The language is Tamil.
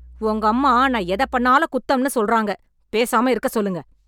உங்க அம்மா நான் எதப் பண்ணாலும் குத்தம்னு சொல்றாங்க, பேசாம இருக்க சொல்லுங்க